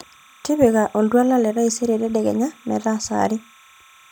tipika oltuala le taisere tadekenya metaa saa are